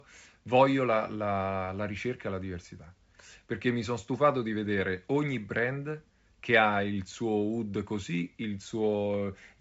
voglio la, la, la ricerca e la diversità. Perché mi sono stufato di vedere ogni brand che ha il suo Hood così, il suo,